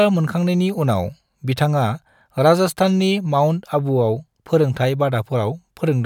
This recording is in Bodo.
मोनखांनायनि उनाव, बिथाङा राजस्थाननि माउन्ट आबूआव फोरोंथाय बादाफोराव फोरोंदोंमोन।